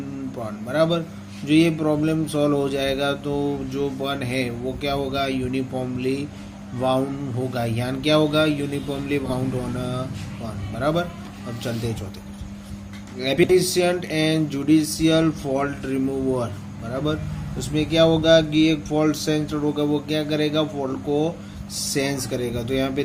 pawn बराबर जो ये प्रॉब्लम सॉल्व हो जाएगा तो जो पन है वो क्या होगा यूनिफॉर्मली बाउंड होगा यान क्या होगा यूनिफॉर्मली बाउंड होना पन बराबर अब चलते चौथे efficient and judicial fault remover बराबर उसमें क्या होगा कि एक फॉल्ट सेंसर होगा वो क्या करेगा फॉल्ट को सेंस करेगा तो यहाँ पे